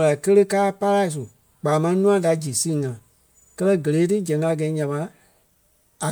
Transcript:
la kéle káa para su kpaa máŋ nûa da zi sîŋ-ŋa. Kɛlɛ géle ti zɛŋ a gɛ̀ nya ɓa, a